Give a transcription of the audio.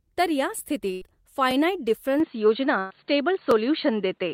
तर या स्थितीत फ़ायनाईट डिफ़रन्स योजना स्टेबल सोल्युशन देते.